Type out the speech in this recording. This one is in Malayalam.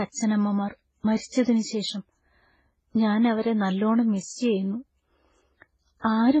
അച്ഛനമ്മമാർ മരിച്ചതിനുശേഷം ഞാൻ അവരെ നല്ലോണം മിസ് ചെയ്യുന്നു. ആരും